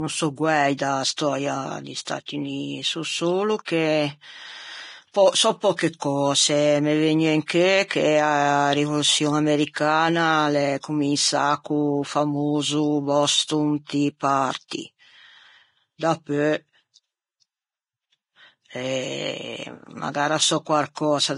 No sò guæi da stöia di Stæti Unii, sò solo che sò pöche cöse, me vëgne in cheu che a rivoluçion americana a l'é cominsâ co-o famoso Boston Tea Party, dapeu eh magara sò quarcösa